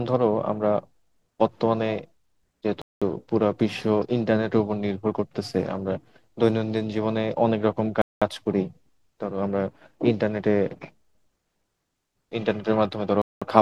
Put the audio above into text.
ধরো আমরা বর্তমানে যেহেতু পুরো বিশ্ব ইন্টারনেটের উপর নির্ভর করতেছে আমরা দৈনন্দিন জীবনে অনেক রকম কাজ করি ধরো আমরা ইন্টারনেটে ইন্টারনেটের মাধ্যমে ধরো খাবার